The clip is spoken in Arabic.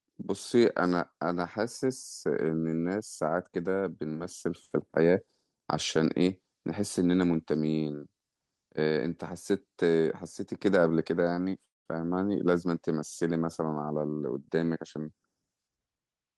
بصي انا انا حاسس ان الناس ساعات كده بنمثل في الحياة عشان ايه نحس اننا منتميين إيه انت حسيت حسيتي كده قبل كده يعني فاهماني لازم تمثلي مثلا على اللي قدامك عشان